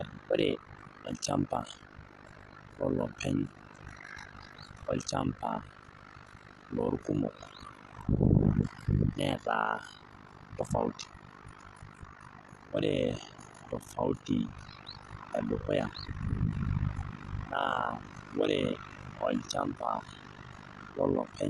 ore olchamba lolopeny olchamba loo ilkumok neeta tofauti, ore tofauti edukuya naa ore olchamba lolopeny